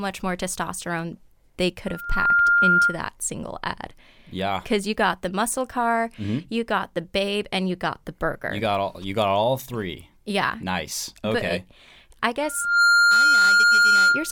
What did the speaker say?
much more testosterone they could have packed into that single ad. Yeah. Cuz you got the muscle car, mm-hmm. you got the babe and you got the burger. You got all you got all three. Yeah. Nice. Okay. But I guess I'm mad because you know, you're